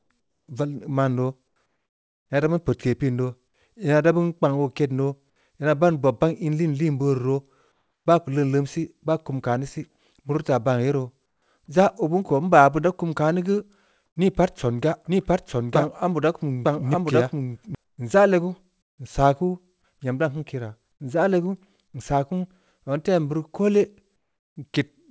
vallin, man doo, aah da beun peudke piin doo, ina da beun peudke piin doo, ina da beun kpang oo kedn doo. ina baan bob ban bob aabn inliin lin beu woreu roo, baa leuleum sih, baa kum kane sih, beurii taa ban ye roo, zaa obeun ko nba beun da kum kane geu, ni pat songa, kpang ambe da kum nipkeya. nzaa legu, nsaa kuu, nyam dan keun nkera, nzaa legu, nsaa kunu, zongha nteu em beuri koole. nked,